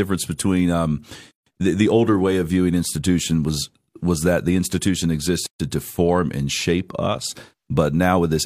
difference between um, the, the, older way of viewing institution was was that the institution existed to form and shape us, but now with this